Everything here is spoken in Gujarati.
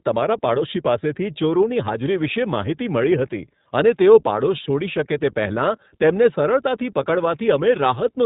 તમારા પાડોશી પાસેથી ચોરોની હાજરી વિશે માહિતી મળી હતી અને તેઓ પાડોશ છોડી શકે તે પહેલાં તેમને સરળતાથી પકડવાથી અમને રાહતનો